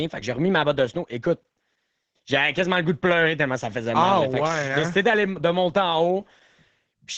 Fait que j'ai remis ma botte de snow. Écoute, j'avais quasiment le goût de pleurer tellement ça faisait mal. Ah, j'ai décidé hein? d'aller de monter en haut.